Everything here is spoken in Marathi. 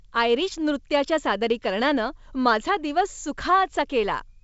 आयरिश नृत्याच्या सादरीकरणानं माझा दिवस सुखाचा केला.